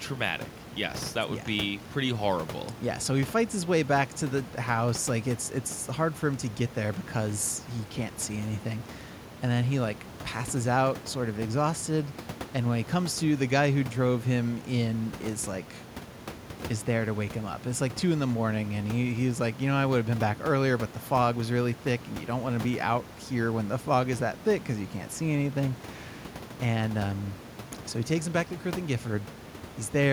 traumatic. Yes, that would yeah. be pretty horrible. Yeah, so he fights his way back to the house like it's it's hard for him to get there because he can't see anything. And then he like passes out, sort of exhausted. And when he comes to, the guy who drove him in is like, is there to wake him up. It's like two in the morning, and he he's like, you know, I would have been back earlier, but the fog was really thick, and you don't want to be out here when the fog is that thick because you can't see anything. And um, so he takes him back to Crythin Gifford. He's there.